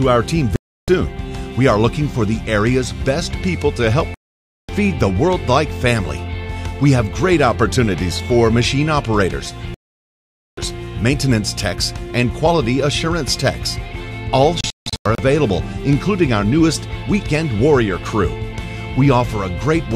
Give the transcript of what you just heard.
our team very soon. We are looking for the area's best people to help feed the world like family. We have great opportunities for machine operators, drivers, maintenance techs, and quality assurance techs. All shifts are available, including our newest Weekend Warrior crew. We offer a great